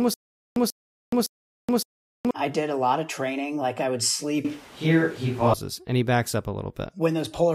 I did a lot of training, like I would sleep. Here he pauses and he backs up a little bit. When those polar